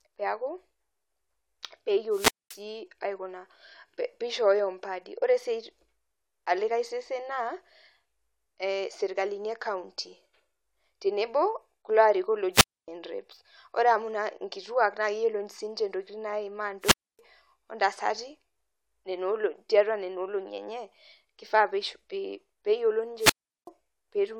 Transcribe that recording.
peeaku peeyiolou sii aikuna peishooyo impaadi ore olikae sesen naa ee serkalini e county tenebo kulo aarikok ooji women reps ore amu inkituak naa keyiolo intokitin naaimaa ontasati tiatua nena olong'i enye keifaa peyiolou ninche peeitumi